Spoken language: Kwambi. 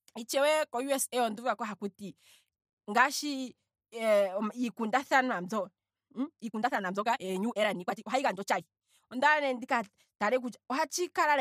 Itshewe kousa onduuvako hakuti, ngaashi iikunda thanwa mbyo, iikundathanwa mbyoka ee newera niikwatshike ohayi gandjwa otshali, ondaala ne ndika tale kutya oha tshi kala